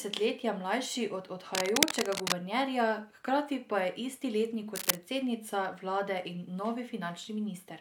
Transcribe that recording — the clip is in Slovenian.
desetletja mlajši od odhajajočega guvernerja, hkrati pa je isti letnik kot predsednica vlade in novi finančni minister.